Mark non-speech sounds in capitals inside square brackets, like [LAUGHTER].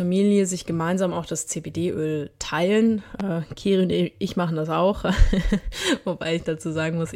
Familie sich gemeinsam auch das CBD-Öl teilen. Äh, Kiri und ich machen das auch, [LAUGHS] wobei ich dazu sagen muss,